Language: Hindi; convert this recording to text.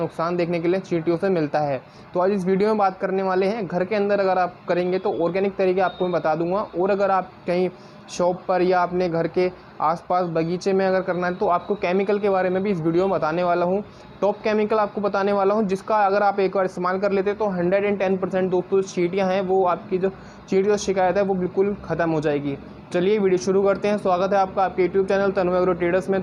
नुकसान देखने के लिए चींटियों से मिलता है तो आज इस वीडियो में बात करने वाले हैं घर के अंदर अगर आप करेंगे तो ऑर्गेनिक तरीके आपको मैं बता दूंगा और अगर आप कहीं शॉप पर या अपने घर के आसपास बगीचे में अगर करना है तो आपको केमिकल के बारे में भी इस वीडियो में बताने वाला हूँ टॉप केमिकल आपको बताने वाला हूँ जिसका अगर आप एक बार इस्तेमाल कर लेते तो हंड्रेड एंड टेन परसेंट दोस्तों चीटियाँ हैं वो आपकी जो चीट जो शिकायत है वो बिल्कुल ख़त्म हो जाएगी चलिए वीडियो शुरू करते हैं स्वागत है आपका आपके YouTube channel Tanve agro traders में